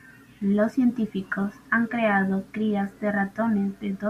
Los científicos han creado crías de ratón de dos